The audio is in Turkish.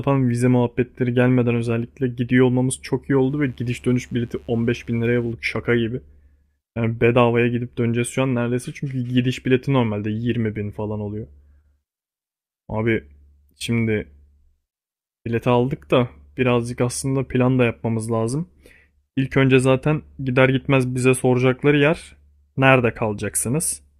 sapan vize muhabbetleri gelmeden özellikle gidiyor olmamız çok iyi oldu ve gidiş dönüş bileti 15 bin liraya bulduk şaka gibi. Yani bedavaya gidip döneceğiz şu an neredeyse çünkü gidiş bileti normalde 20 bin falan oluyor. Abi şimdi Bileti aldık da birazcık aslında plan da yapmamız lazım. İlk önce zaten gider gitmez bize soracakları yer nerede kalacaksınız